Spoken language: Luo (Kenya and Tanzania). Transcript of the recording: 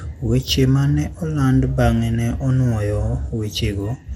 Weche ma ne oland bang'e ne onwoyo wechego, ka wacho ni Barrick ne oyie chulo omenda ma sirkal ne dwaro kuomeno.